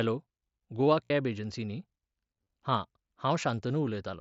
Hello, Goa cab agency न्ही? हां, हांव शांतनू उलयतालों.